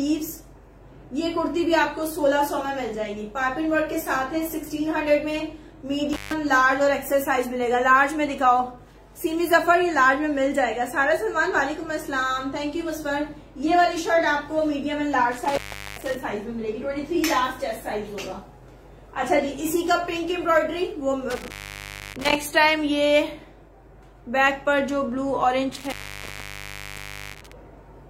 sleeves ये कुर्ती भी आपको 1600 में मिल जाएगी पाइपिन वर्क के साथ है 1600 में मीडियम लार्ज और एक्सेल साइज मिलेगा लार्ज में दिखाओ सीमी जफर ये लार्ज में मिल जाएगा सारा सलमान वालेकुम असलम थैंक यू मुस्फर ये वाली शर्ट आपको मीडियम एंड लार्ज साइज में मिलेगी twenty three last chest size होगा अच्छा जी इसी का पिंक एम्ब्रॉयडरी वो नेक्स्ट टाइम ये बैक पर जो ब्लू ऑरेंज